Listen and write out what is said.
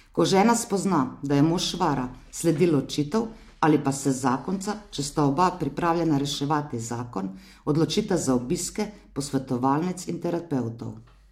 Ko žena spozna, da jo mož vara, sledi ločitev ali pa se zakonca, če sta oba pripravljena reševati zakon, odločita za obiske posvetovalnic in terapevtov.